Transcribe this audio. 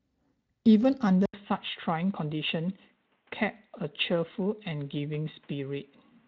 even under such trying conditions kept a cheerful and giving spirit